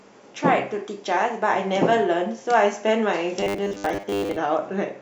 tried to teach us but I never learnt so I spend my exams just writing it out like